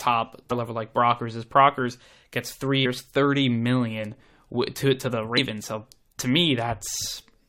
top, level like Brockers is. Brockers gets three years, 30 million to, to the Ravens. So to me, that's,